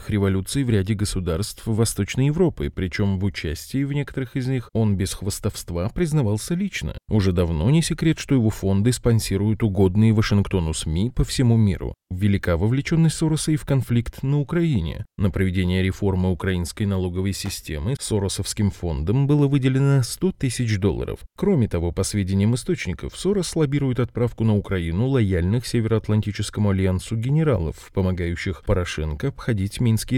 революций в ряде государств Восточной Европы, причем в участии в некоторых из них он без хвостовства признавался лично. Уже давно не секрет, что его фонды спонсируют угодные Вашингтону СМИ по всему миру. Велика вовлеченность Сороса и в конфликт на Украине. На проведение реформы украинской налоговой системы Соросовским фондом было выделено 100 тысяч долларов. Кроме того, по сведениям источников, Сорос лоббирует отправку на Украину лояльных Североатлантическому альянсу генералов, помогающих Порошенко обходить минские